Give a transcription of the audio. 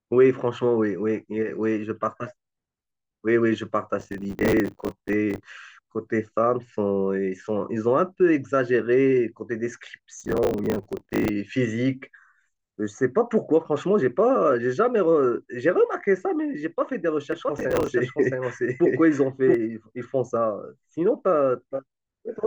Oui, franchement, oui, oui, oui, oui, je partage, oui, oui, je partage cette idée. Côté, côté femmes, sont, ils sont, ils ont un peu exagéré côté description ou bien côté physique. Je sais pas pourquoi, franchement, j'ai pas, j'ai jamais, re- j'ai remarqué ça, mais j'ai pas fait des recherches concernant ces... pourquoi ils ont fait, ils, ils font ça. Sinon, t'as, t'as- et toi?